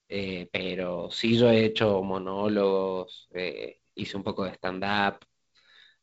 Eh, pero sí yo he hecho monólogos, eh, hice un poco de stand-up,